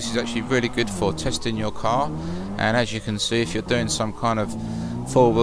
this is actually really good for testing your car and as you can see if you're doing some kind of four wheel